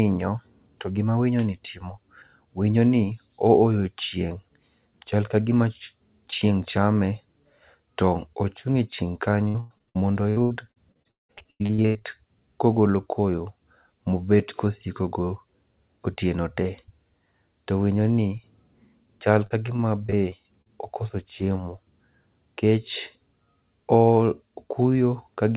winyo to gima winyo ni timo, winyo ni ooyo chieng'. Chal ka gima chieng' chame to ochung' e chieng' kanyo mondo oyud liet kogolo koyo mobet kosiko go otieno te. To winyo ni chal kagima be okoso chiemo. Nikech okuyo